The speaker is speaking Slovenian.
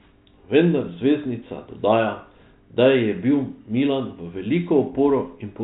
Vendar zvezdnica dodaja, da ji je bil Milan v veliko oporo in